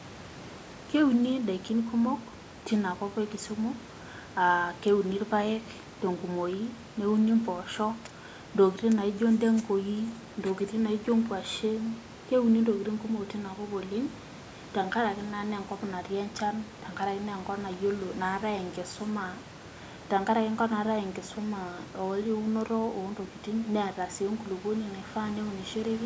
Keuni ndaiki kumok teina kop enkisuma, keuni irpaek te kumoki ,neuni mposho, ntokiting naijo ndegui, ntkiting naijo kwashen ,keuni ntokiting kumok tinakop oleng tenkaraki naa naenkop natii enjan tenkaraki naa nekop naate enkisuma eunoto oontokiting, netaa sii enkulukuoni naifaa neunishoreki,